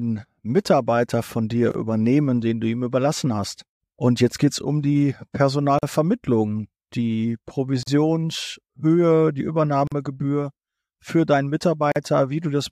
den Mitarbeiter von dir übernehmen, den du ihm überlassen hast. Und jetzt geht es um die Personalvermittlung die Provisionshöhe, die Übernahmegebühr für deinen Mitarbeiter, wie du das